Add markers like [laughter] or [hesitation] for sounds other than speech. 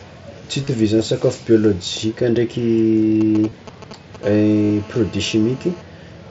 hitovizan'ny sakafo biôlojika ndraiky [hesitation] produit simiky